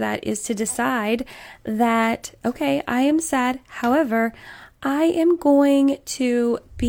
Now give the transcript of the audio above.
that is to decide that, okay, I am sad. However, I am going to